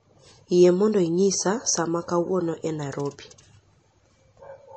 Yie mondo ing'esa saa ma kawuono e Nairobi